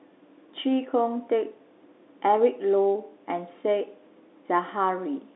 Chee Kong Tet Eric Low and Said Zahari